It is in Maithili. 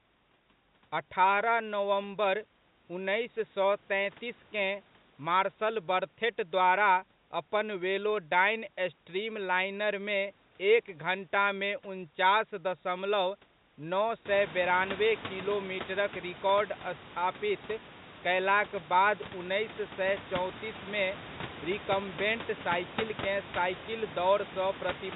अठारह नवम्बर, उन्नैस सए तैंतीसकेँ मार्सल बर्थेट द्वारा अपन वेलोडाइन स्ट्रीमलाइनरमे एक घण्टामे उनचास दशमलव नओ सए बेरानबे किलोमीटरक रिकॉर्ड स्थापित कयलाक बाद उन्नैस सए चौंतीसमे रिकम्बेन्ट साइकिलकेँ साइकिल दौड़सँ